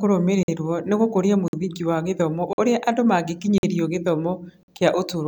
kũrũmĩrĩrũo nĩ gũkũria mũthingi wa gĩthomo ũrĩa andũ mangĩkinyĩrĩrio gĩthomo kĩa ũtũũro